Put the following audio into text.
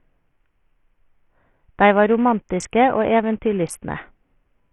Dei var romantiske og eventyrlystne.